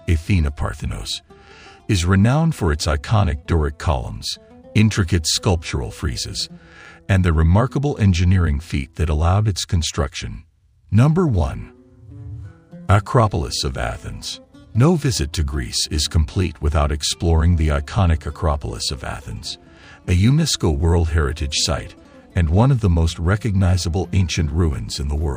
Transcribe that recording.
Athena Parthenos, is renowned for its iconic Doric columns, intricate sculptural friezes, and the remarkable engineering feat that allowed its construction. Number 1. Acropolis of Athens No visit to Greece is complete without exploring the iconic Acropolis of Athens, a UNESCO World Heritage Site and one of the most recognizable ancient ruins in the